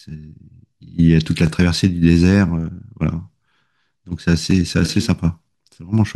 c'est- il y a toute la traversée du désert, euh, voilà. Donc c'est assez, c'est assez sympa. C'est vraiment chouette.